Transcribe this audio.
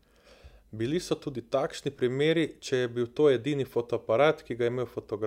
Bili so tudi takšni primeri, če je bil to edini fotoaparat, ki ga je imel fotograf